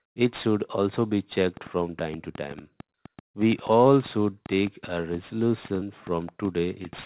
It should also be checked from time to time. We all should take a resolution from today itself